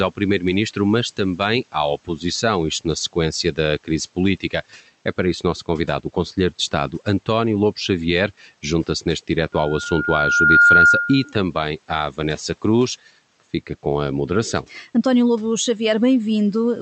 ao Primeiro-Ministro, mas também à oposição, isto na sequência da crise política. É para isso nosso convidado, o Conselheiro de Estado António Lobo Xavier, junta-se neste Direto ao Assunto à Judite França e também à Vanessa Cruz que fica com a moderação. António Lobo Xavier, bem-vindo.